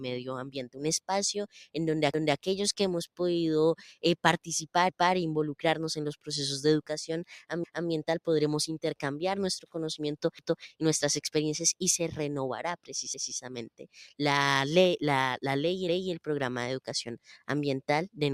Medio Ambiente, un espacio en donde aquellos que hemos podido eh, participar e involucrarnos en los procesos de educación ambiental podremos intercambiar nuestro conocimiento y nuestras experiencias y se renovará precisamente la la ley y el programa de educación ambiental de